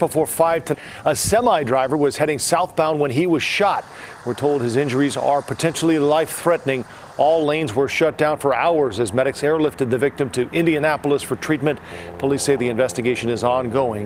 before 5 tonight, a semi driver was heading southbound when he was shot. We're told his injuries are potentially life threatening. All lanes were shut down for hours as medics airlifted the victim to Indianapolis for treatment. Police say the investigation is ongoing